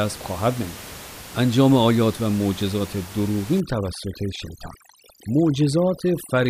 جذب خواهد نمود انجام آیات و معجزات دروغین توسط شیطان معجزات